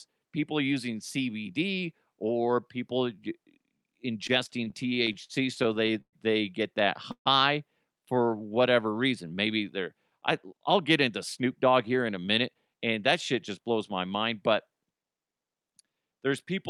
people using CBD or people ingesting THC so they they get that high for whatever reason. Maybe they're I I'll get into Snoop Dogg here in a minute and that shit just blows my mind, but there's people